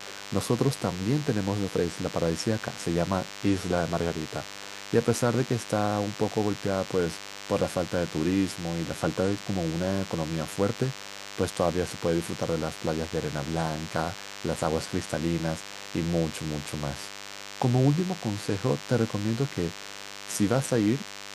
Nosotros también tenemos nuestra isla paradisíaca, se llama Isla de Margarita. Y a pesar de que está un poco golpeada pues por la falta de turismo y la falta de como una economía fuerte, pues todavía se puede disfrutar de las playas de arena blanca, las aguas cristalinas y mucho, mucho más. Como último consejo, te recomiendo que si vas a ir,